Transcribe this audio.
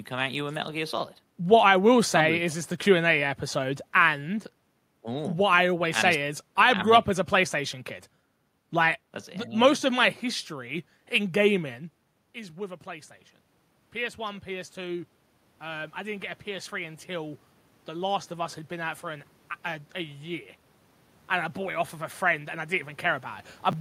come out you a Metal Gear Solid. What I will say is it's the Q and A episode, and Ooh. what I always and say is I grew I up as a PlayStation kid. Like th- most of my history in gaming is with a PlayStation, PS1, PS2. Um, I didn't get a PS3 until The Last of Us had been out for an a, a year and I bought it off of a friend and I didn't even care about it. I